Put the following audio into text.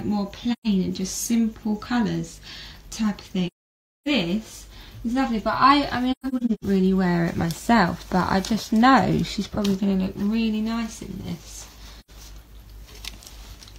more plain and just simple colours type of things. this is lovely, but I, I mean, I wouldn't really wear it myself, but I just know she's probably going to look really nice in this.